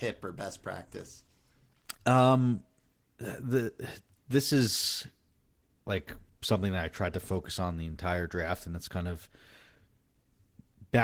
tip or best practice? Um, the this is like something that I tried to focus on the entire draft, and it's kind of